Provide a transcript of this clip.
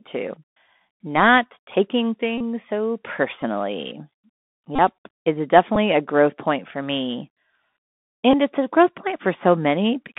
to not taking things so personally. Yep, it's definitely a growth point for me. And it's a growth point for so many